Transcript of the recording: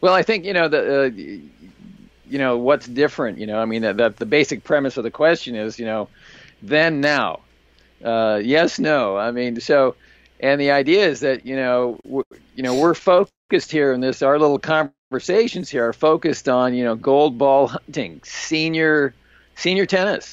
Well, I think, you know, the, uh, you know, what's different, you know, I mean, that the basic premise of the question is, you know, then now, uh, yes, no. I mean, so, and the idea is that you know we're, you know we're focused here in this our little conversations here are focused on you know gold ball hunting senior senior tennis